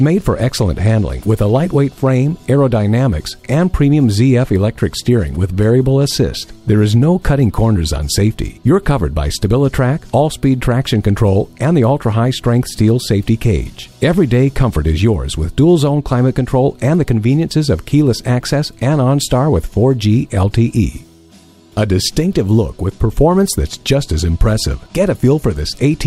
made for excellent handling with a lightweight frame, aerodynamics, and premium ZF electric steering with variable assist. There is no cutting corners on safety. You're covered by StabiliTrak, all-speed traction control, and the ultra-high strength steel safety cage. Everyday comfort is yours with dual-zone climate control and the conveniences of keyless access and OnStar with 4G LTE. A distinctive look with performance that's just as impressive. Get a feel for this